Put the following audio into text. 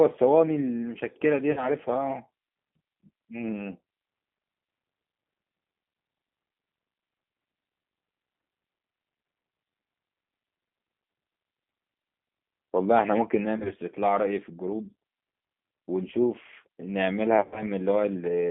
الصواني المشكله دي عارفها اه مم. والله احنا ممكن نعمل استطلاع رأي في الجروب ونشوف نعملها فاهم اللي هو ال-